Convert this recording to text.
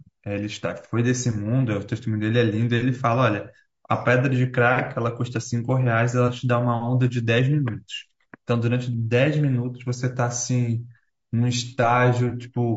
ele está, foi desse mundo, é o testemunho dele é lindo, ele fala, olha, a pedra de crack, ela custa cinco reais, ela te dá uma onda de 10 minutos. Então, durante 10 minutos, você está, assim, num estágio, tipo,